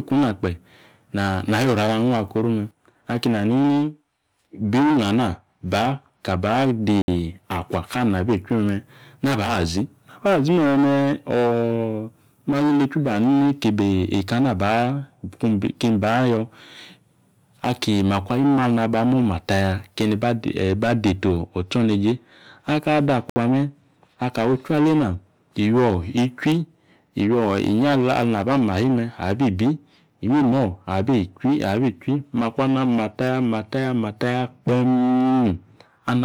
ikuna kpe, na na ayo oru alanua koru me̱e̱ aki eni ha nini bi me ana ba kaba adi akwa kani abi ichwi me̱me̱ naba ba azi na me̱me̱me̱ mali olechu ba anini ki bi eka ana kini ba ayo aki imime aleni moma tayame̱ ba deta otsoneje. Aka ada akwa me̱, akawo ichwi alena, iywi o̱ ichwi inyi aleni aba ma ahime abibi mime o̱ abi ichwi makwa linama taya mataya mataya kpeem